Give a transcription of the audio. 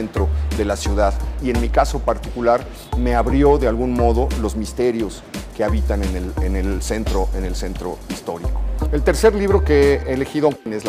centro de la ciudad. Y en mi caso particular, me abrió de algún modo los misterios que habitan en el centro, en el centro histórico. El tercer libro que he elegido es